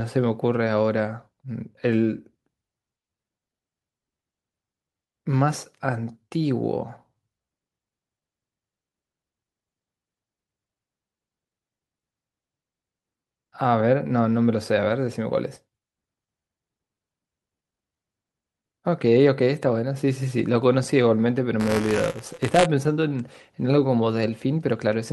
se me ocurre ahora. Mm, El más antiguo. A ver, no, no me lo sé. A ver, decime cuál es. Ok, ok, está bueno. Sí, sí, sí. Lo conocí igualmente, pero me había olvidado. S- Estaba pensando en, en algo como delfín, pero claro, ese